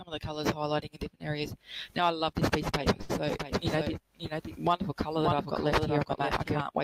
of the colours highlighting in different areas. Now I love this piece of paper. So you know this wonderful colour that I've got left here on my mat. I can't